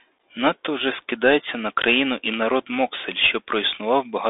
Надто вже скидається на країну і народ Моксель, що проіснував багато